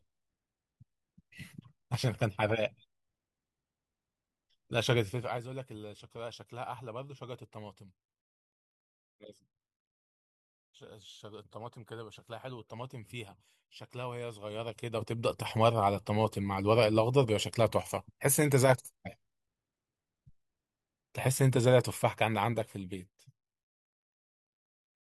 عشان كان حراق لا شجرة الفلفل عايز اقول لك ال- شكلها شكلها احلى برضه شجرة الطماطم لازم. ش- ش- الطماطم كده بيبقى شكلها حلو والطماطم فيها شكلها وهي صغيرة كده وتبدأ تحمر على الطماطم مع الورق الأخضر بيبقى شكلها تحفة تحس إن أنت زرع تفاح تحس إن أنت زرع تفاح كان عندك في البيت